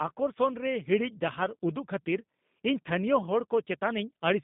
ᱟᱠᱚᱨᱥᱚᱱ ᱨᱮ ᱦᱤᱲᱤᱡ ᱰᱟᱦᱟᱨ ᱩᱫᱩᱜ ᱠᱷᱟᱹᱛᱤᱨ ᱤᱧ ᱛᱷᱟᱹᱱᱤᱭᱚ ᱦᱚᱲ ᱠᱚ ᱪᱮᱛᱟᱱᱤᱧ ᱟᱹᱲᱤᱥ